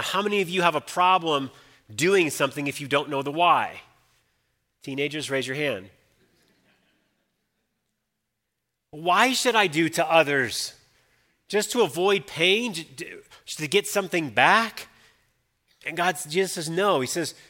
how many of you have a problem doing something if you don't know the why? Teenagers, raise your hand. Why should I do to others? just to avoid pain, to get something back? And God, Jesus says, no. He says,